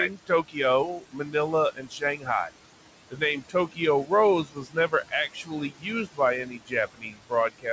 right. Tokyo, Manila, and Shanghai. The name Tokyo Rose was never actually used by any Japanese broadcaster,